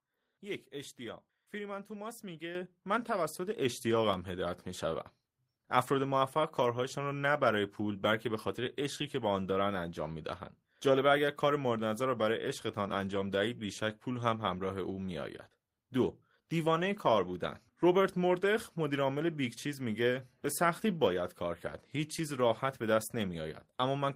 یک اشتیاق فریمن توماس میگه من توسط اشتیاقم هدایت می شوم. افراد موفق کارهایشان را نه برای پول بلکه به خاطر عشقی که به آن دارند انجام می دهند. جالبه اگر کار مورد نظر را برای عشقتان انجام دهید بیشک پول هم همراه او می آید. دو دیوانه کار بودن روبرت مدیر مدیرعامل بیگ چیز میگه به سختی باید کار کرد هیچ چیز راحت به دست نمیآید اما من